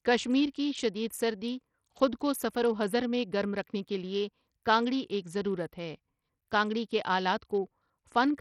کشمیر کی شدید سردی خود کو سفر و حضر میں گرم رکھنے کے لیے کانگڑی ایک ضرورت ہے کانگڑی کے آلات کو فن